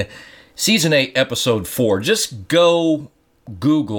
season eight, episode four. Just go Google